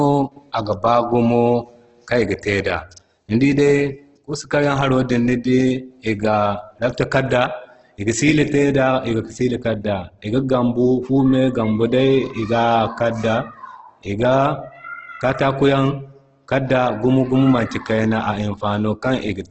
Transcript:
kan aga te aga ba gumo kan iga te da. Ni dii day kusa karyaŋ haro din ni dii iga porti kar da, iga sili te da iga sili kar da iga gambo fume gambo day iga kar da, iga kaatako yaŋ kar da gumo-gumo maɲki kayna. A imfano kan iga